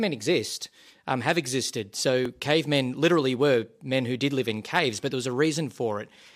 exist, um, have existed. So, cavemen literally were men who did live in caves, but there was a reason for it.